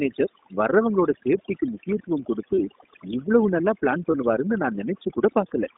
Manager வர்றவங்களோட சேஃப்டிக்கு முக்கியத்துவம் கொடுத்து இவ்வளவு நல்லா பிளான் பண்ணுவாருன்னு நான் நினைச்சு கூட பாக்கல.